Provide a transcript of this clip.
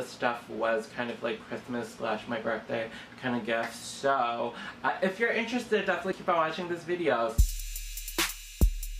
stuff was kind of like Christmas slash my birthday kind of gifts so uh, if you're interested definitely keep on watching this video.